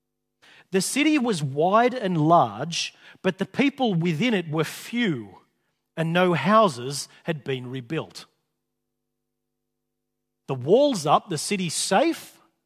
The city was wide and large, but the people within it were few, and no houses had been rebuilt. The wall's up, the city's safe.